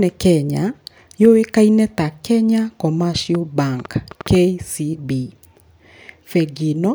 Kenya yũĩkaine ta Kenya Commercial Bank KCB .Bengi ĩno